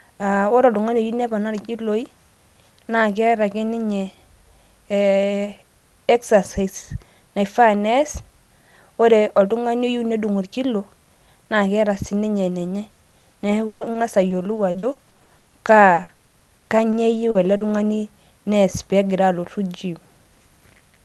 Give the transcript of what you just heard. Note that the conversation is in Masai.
aa ore oltung'ani oyieu neponaa irkiloi naa keeta ake ninye ee exercise naifaa nees ore oltung'ani oyieu nedung' orkillo naa keeta sii ninye enenye. Neeku eng'as ayiolou ajo kanyio eyieu ele Tung'ani neas pegira alotu jiim.